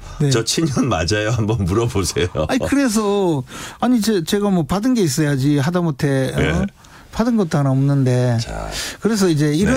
네. 저 친년 맞아요 한번 물어보세요. 아니 그래서 아니 제, 제가 뭐 받은 게 있어야지 하다못해 어? 네. 어? 받은 것도 하나 없는데 자. 그래서 이제 이런